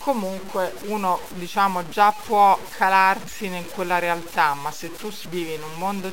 comunque uno, diciamo, già può calarsi in quella realtà, ma se tu s- vivi in un mondo